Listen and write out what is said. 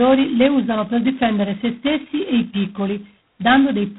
le usano per difendere se stessi e i piccoli dando dei